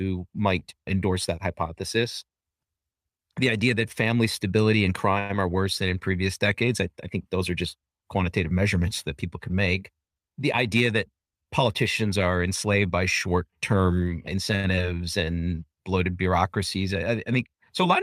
who might endorse that hypothesis. The idea that family stability and crime are worse than in previous decades, I, I think those are just quantitative measurements that people can make. The idea that politicians are enslaved by short term incentives and bloated bureaucracies, I, I think so a lot